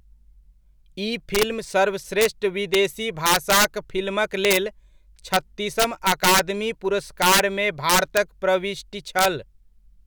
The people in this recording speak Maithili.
ई फिल्म सर्वश्रेष्ठ विदेशी भाषाक फिल्मक लेल, छत्तीसम अकादमी पुरस्कारमे भारतक प्रविष्टि छल।